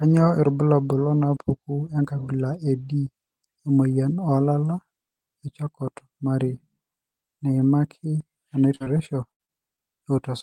Kainyio irbulabul onaapuku enkabila e D emuoyian oolala eCharcot Marie nairiamaki enaitoreisho eautosomal.